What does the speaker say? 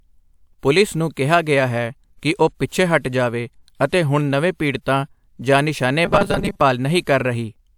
Police ਨੂੰ ਕਿਹਾ ਗਿਆ ਹੈ ਕਿ ਉਹ ਪਿੱਛੇ ਹੱਟ ਜਾਵੇ ਅਤੇ ਹੁਣ ਨਵੇਂ ਪੀੜਤਾਂ ਜਾਂ ਨਿਸ਼ਾਨੇਬਾਜ਼ਾਂ ਦੀ ਭਾਲ ਨਹੀਂ ਕਰ ਰਹੀ।